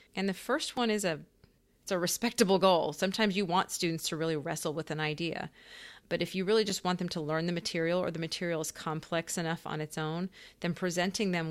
And the first one is a it's a respectable goal. Sometimes you want students to really wrestle with an idea. But if you really just want them to learn the material or the material is complex enough on its own, then presenting them